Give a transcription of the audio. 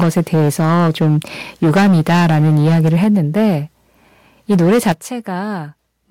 것에 대해서 좀 유감이다라는 이야기를 했는데 이 노래 자체가